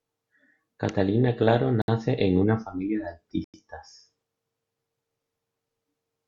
Catalina Claro nace en una familia de artistas.